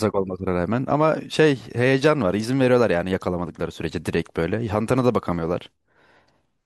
Yasak olmasına rağmen ama şey heyecan var. İzin veriyorlar yani yakalamadıkları sürece direkt böyle. Hantana da bakamıyorlar.